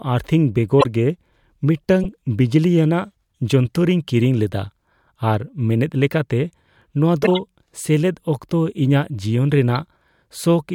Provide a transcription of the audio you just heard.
ᱟᱨᱛᱷᱤᱝ ᱵᱮᱜᱚᱨ ᱜᱮ ᱢᱤᱫᱴᱟᱝ ᱵᱤᱡᱽᱞᱤᱭᱟᱱᱟᱜ ᱡᱚᱱᱛᱚᱨᱚᱧ ᱠᱤᱨᱤᱧ ᱞᱮᱫᱟ ᱟᱨ ᱢᱮᱱᱮᱫ ᱞᱮᱠᱟᱛᱮ ᱱᱚᱶᱟ ᱫᱚ ᱥᱮᱞᱮᱫ ᱚᱠᱛᱚ ᱤᱧᱟᱹᱜ ᱡᱤᱭᱚᱱ ᱨᱮᱱᱟᱜ ᱥᱚᱠ